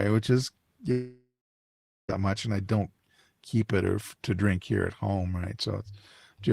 which is, you that much and I don't keep it or f- to drink here at home, right? So it's